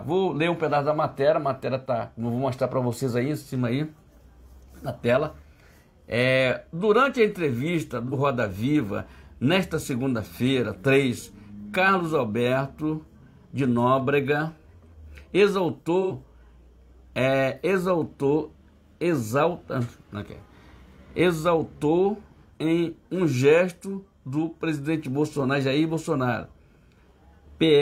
vou ler um pedaço da matéria, a matéria tá, vou mostrar para vocês aí em cima aí na tela. É, durante a entrevista do Roda Viva, nesta segunda-feira, 3, Carlos Alberto de Nóbrega exaltou, é, exaltou, exalta, okay, é é? exaltou em um gesto do presidente Bolsonaro, Jair Bolsonaro,